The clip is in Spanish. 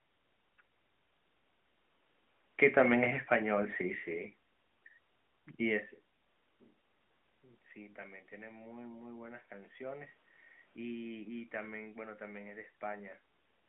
Que también es español, sí, sí. Y ese sí, también tiene muy, muy buenas canciones. Y, y también, bueno, también es de España.